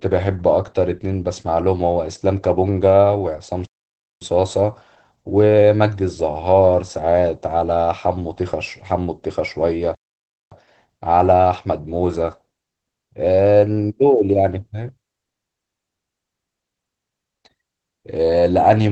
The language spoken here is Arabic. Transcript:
بحب اكتر اتنين بسمع لهم هو اسلام كابونجا وعصام صاصة ومجدي الزهار ساعات على حمو طيخة ش- حمو الطيخة شوية على احمد موزة آه، دول يعني فاهم آه، لانهي